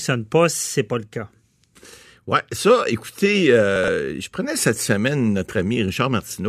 pas si ce n'est pas le cas. Oui, ça, écoutez, je prenais cette semaine notre ami Richard Martineau,